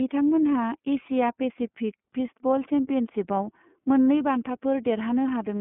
बिथांमोनहा Asia Pacific fistball चेम्पियनशिपआव मोननै बान्थाफोर देरहानो हादोंमोन।